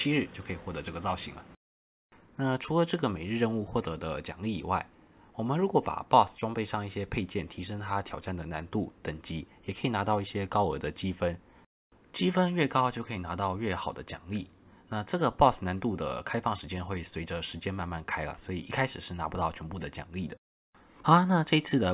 日就可以获得这个造型了。那除了这个每日任务获得的奖励以外，我们如果把 boss 装备上一些配件，提升它挑战的难度等级，也可以拿到一些高额的积分。积分越高，就可以拿到越好的奖励。那这个 boss 难度的开放时间会随着时间慢慢开了，所以一开始是拿不到全部的奖励的。好，那这一次的